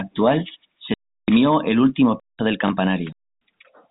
actual se suprimió el último del campanario.